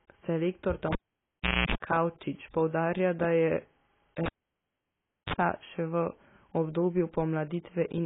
Selektor Kavčič poudarja, da je še v obdobju pomladitve